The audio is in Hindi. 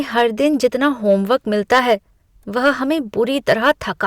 हर दिन जितना होमवर्क मिलता है, वह हमें बुरी तरह थका